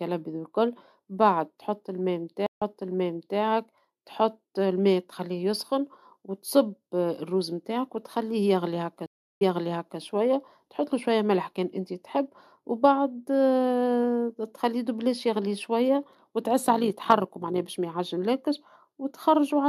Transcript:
اللبني الكل ، بعد تحط الماء نتاعك تحط الماء تخليه يسخن ، وتصب الروز نتاعك وتخليه يغلي هكا شوية ، تحطلوا شوية ملح كان انتي تحب، وبعد تخليه باش يغلي شوية ، وتعس عليه شوية وتحركوا باش ميتعجنش ، وتخرجوا